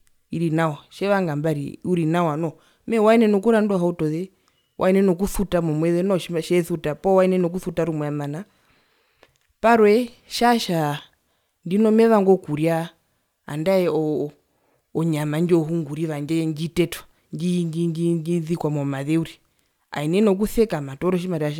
peri nawa tjevanga mbari uri nawa noho mehee waenene okuranda ozohautoze waenene okusuta momweze noho tjesuta poo waenene okusuta rumwe amana. Parwe tjatja ndino mevanga okuria andae o o onyama indjo yohunguriva ndjitetwa ndji ndji ndji ndjizikwa momaze uri aenene okusekama atoora otjimariva tjo